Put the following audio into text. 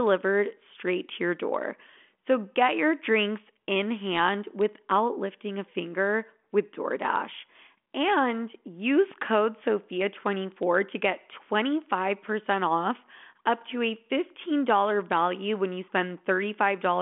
delivered straight to your door. So get your drinks in hand without lifting a finger with DoorDash. And use code SOFIA24 to get 25% off up to a $15 value when you spend $35